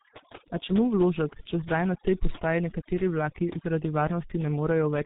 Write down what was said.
A čemu vložek, če zdaj na tej postaji nekateri vlaki zaradi varnosti ne morejo več